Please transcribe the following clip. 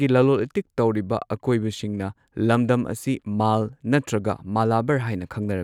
ꯂꯂꯣꯜ ꯢꯇꯤꯛ ꯇꯧꯔꯤꯕ ꯑꯀꯣꯏꯕꯁꯤꯡꯅ ꯂꯝꯗꯝ ꯑꯁꯤ ꯃꯥꯜ ꯅꯠꯇ꯭ꯔꯒ ꯃꯂꯥꯕꯔ ꯍꯥꯏꯅ ꯈꯪꯅꯔꯝꯃꯤ꯫